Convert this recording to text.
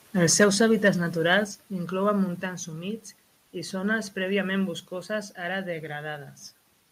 Els seus hàbitats naturals inclouen montans humits i zones prèviament boscoses ara degradades.